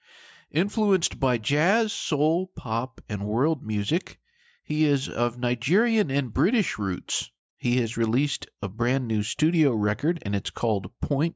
Influenced by jazz, soul, pop, and world music, he is of Nigerian and British roots. He has released a brand new studio record, and it's called Point